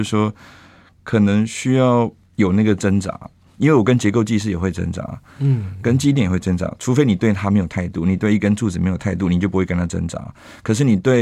说，可能需要有那个挣扎。因为我跟结构技师也会挣扎，嗯，跟机电也会挣扎，除非你对他没有态度，你对一根柱子没有态度，你就不会跟他挣扎。可是你对